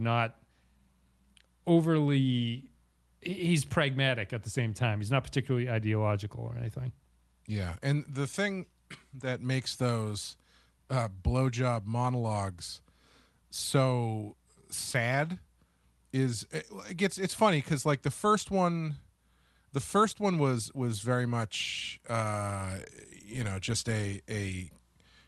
not overly he's pragmatic at the same time he's not particularly ideological or anything yeah, and the thing that makes those uh, blowjob monologues so sad is it, gets it's funny because like the first one the first one was was very much uh, you know just a a